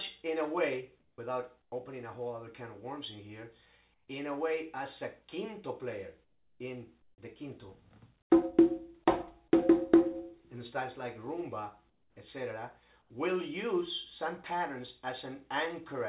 in a way, without opening a whole other can of worms in here, in a way as a quinto player in the quinto. In styles like rumba, etc., will use some patterns as an anchorage